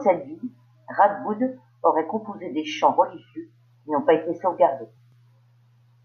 cette Vie, Radboud aurait composé des chants religieux, qui n'ont pas été sauvegardés.